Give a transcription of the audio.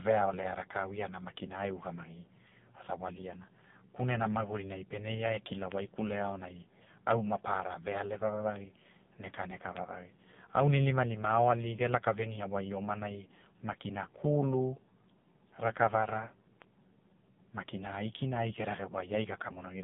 veaolea rakau iana maki ai e ugamagi, rawaliana, kunena magulinai pene ia e kila waikule aonai, au maparara vealeva vagi, neka neka vavagi, anilima aoali ge laka venia wai omanai makina kulu, rakavara, makina aikina ai ge rage wai ai gakamonagira